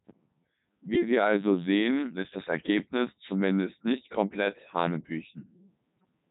Wie Sie also sehen, ist das Ergebnis zumindest nicht komplett hanebüchen.